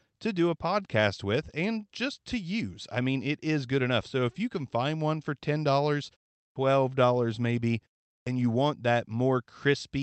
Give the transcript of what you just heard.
to do a podcast with and just to use. I mean, it is good enough. So if you can find one for $10, $12 maybe, and you want that more crispy